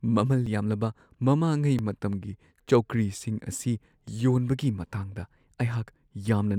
ꯃꯃꯜ ꯌꯥꯝꯂꯕ ꯃꯃꯥꯡꯉꯩ ꯃꯇꯝꯒꯤ ꯆꯧꯀ꯭ꯔꯤꯁꯤꯡ ꯑꯁꯤ ꯌꯣꯟꯕꯒꯤ ꯃꯇꯥꯡꯗ ꯑꯩꯍꯥꯛ ꯌꯥꯝꯅ